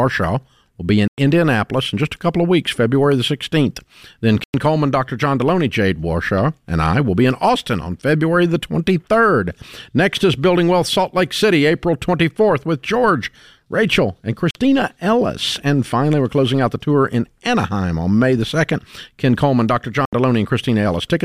Warshaw will be in Indianapolis in just a couple of weeks, February the 16th. Then Ken Coleman, Dr. John Delony, Jade Warshaw, and I will be in Austin on February the 23rd. Next is Building Wealth Salt Lake City, April 24th with George. Rachel and Christina Ellis. And finally, we're closing out the tour in Anaheim on May the 2nd. Ken Coleman, Dr. John Delony, and Christina Ellis. Tickets